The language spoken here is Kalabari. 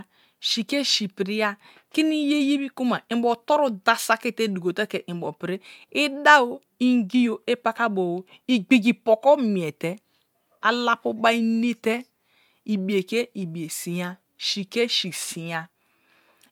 sike si periya kim ye yekuma too totu da satri te dugo te ke mbo pri, ida or ingi o spaka bo o igbigi pokio miete alapu bar anate ibige he ubuje simya si smya